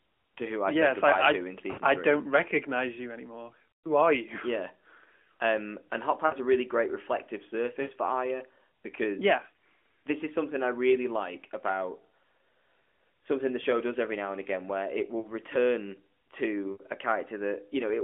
to who I yeah, said goodbye like, to I, in season. I do not recognize you anymore. Who are you? Yeah. Um, and hot pie's a really great reflective surface for Arya because yeah. this is something I really like about something the show does every now and again, where it will return to a character that you know it